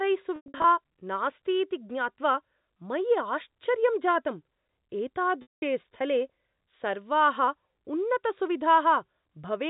एम्.आर्.ऐ.सुविधा नास्ति इति ज्ञात्वा मयि आश्चर्यं जातम्। एतादृशे स्थले सर्वाः उन्नतसुविधाः